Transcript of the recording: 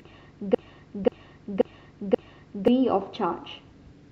free of charge